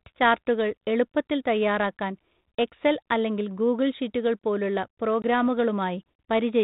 ചാർട്ടുകൾ എളുപ്പത്തിൽ തയ്യാറാക്കാൻ എക്സൽ അല്ലെങ്കിൽ ഗൂഗിൾ ഷീറ്റുകൾ പോലുള്ള പ്രോഗ്രാമുകളുമായി പരിചയിക്കുക.